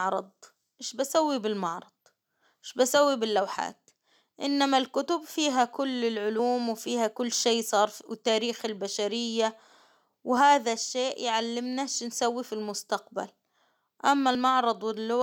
معرض، إيش بسوي بالمعرض؟ إيش بسوي باللوحات؟ إنما الكتب فيها كل العلوم، وفيها كل شي صار، وتاريخ البشرية، وهذا الشيء يعلمنا شو نسوي في المستقبل، أما المعرض واللوح